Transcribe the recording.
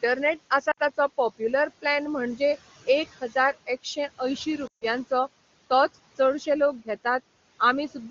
internet आसा ताचो popular plan म्हणजें एक हजार एकशें अयंशी रुपयांचो तोच चडशे लोक घेतात आमी सुद्दा